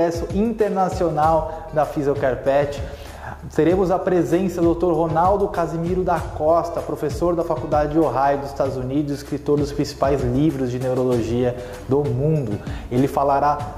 Internacional da Fisiocarpet. Teremos a presença do Dr. Ronaldo Casimiro da Costa, professor da Faculdade de Ohio dos Estados Unidos, escritor dos principais livros de neurologia do mundo. Ele falará